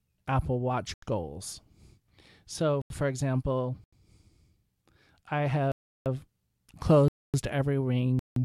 Apple Watch goals. So, for example, I have closed every rings